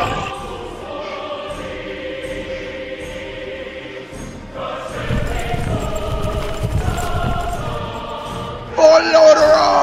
Olor